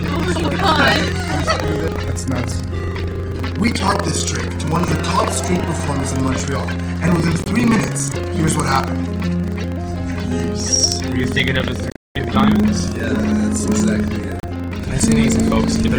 That's nuts. We taught this trick to one of the top street performers in Montreal, and within three minutes, here's what happened. Were you thinking of the Three of Diamonds? Yeah, that's exactly it. Nice and easy, folks. Give it